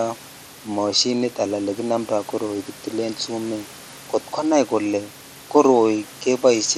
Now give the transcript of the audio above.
moshinit ala olekinomtoi koroi kittle sumek kot konai kole koroi keboisien